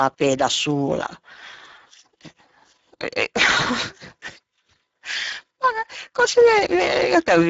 à pê da sola. Ma cöse gh'avei